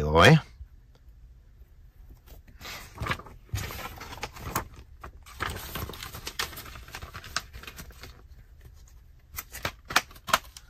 Aloy